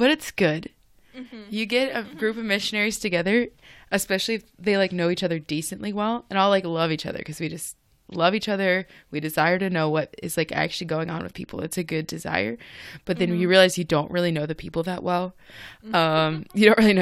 it's good. Mm-hmm. You get a group of missionaries together, especially if they like know each other decently well and all like love each other because we just love each other. We desire to know what is like actually going on with people. It's a good desire. But then mm-hmm. you realize you don't really know the people that well. Mm-hmm. Um, you don't really know